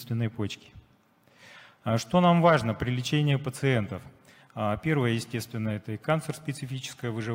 единственной почке. Что нам важно при лечении пациентов? Первое, естественно, это и канцер-специфическая